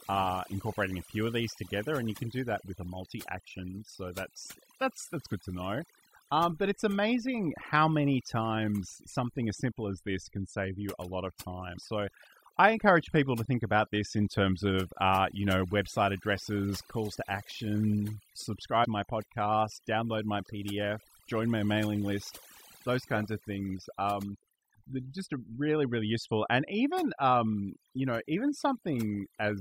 uh, incorporating a few of these together, and you can do that with a multi-action. So that's that's that's good to know. Um, but it's amazing how many times something as simple as this can save you a lot of time. So I encourage people to think about this in terms of, uh, you know, website addresses, calls to action, subscribe to my podcast, download my PDF, join my mailing list, those kinds of things. Um, just really really useful and even um you know even something